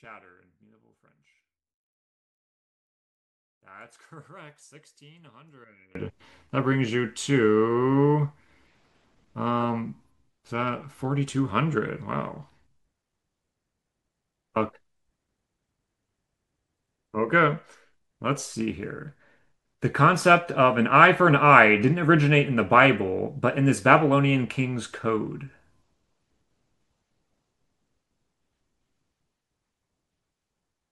chatter and medieval French. That's correct. 1600. That brings you to Um, is that 4,200? Wow. Okay. okay. Let's see here. The concept of an eye for an eye didn't originate in the Bible, but in this Babylonian king's code.